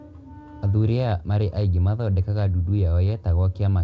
athuri aya marĩ aingĩ mathondekaga ndundu yao yetagwo kĩama